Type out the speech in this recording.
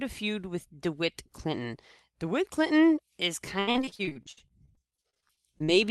a feud with DeWitt Clinton. DeWitt Clinton is kind of huge, maybe